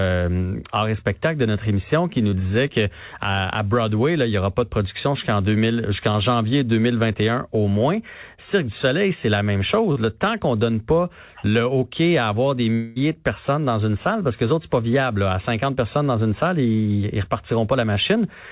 euh, art et spectacle de notre émission qui nous disait que à, Broadway, là, il y aura pas de production jusqu'en 2000, jusqu'en janvier 2021 au moins. Cirque du Soleil, c'est la même chose. Le temps qu'on donne pas le OK à avoir des milliers de personnes dans une salle, parce que les autres, c'est pas viable. À 50 personnes dans une salle, ils, ils repartiront pas la machine.